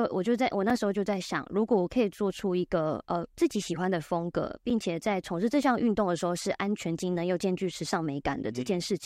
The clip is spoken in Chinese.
我就在我那时候就在想，如果我可以做出一个呃自己喜欢的风格，并且在从事这项运动的时候是安全、机能又兼具时尚美感的这件事